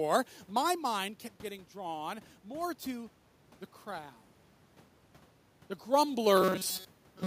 my mind kept getting drawn more to the crowd, the grumblers who